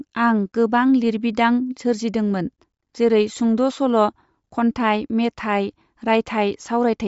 आं गोबां लिरबिदां सोरजिदोमोन जेरै सुंद सल खन्थाई मेथाइ रायथाई सावरायथायफोर.